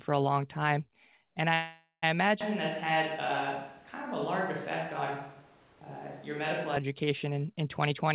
for a long time, and I imagine that's had uh, kind of a large effect on uh, your medical education in, in 2020.